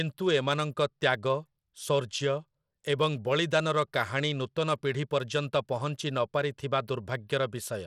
କିନ୍ତୁ ଏମାନଙ୍କ ତ୍ୟାଗ, ଶୌର୍ଯ୍ୟ ଏବଂ ବଳିଦାନର କାହାଣୀ ନୂତନ ପିଢ଼ି ପର୍ଯ୍ୟନ୍ତ ପହଞ୍ଚି ନପାରିଥିବା ଦୁର୍ଭାଗ୍ୟର ବିଷୟ ।